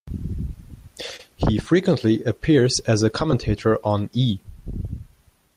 He frequently appears as a commentator on E!